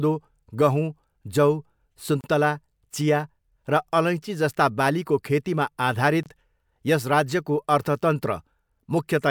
गहुँ, जौ, सुन्तला, चिया र अलैँचीजस्ता बालीको खेतीमा आधारित यस राज्यको अर्थतन्त्र मुख्यतया